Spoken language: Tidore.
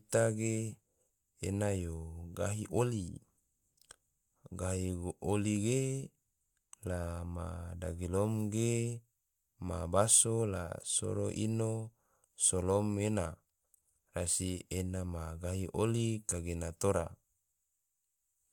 ge ene yo gahi oli, gahi oli ge la ma dagilom ge ma baso la soro ino solom ena, rasi ena ma ghi oli kagena tora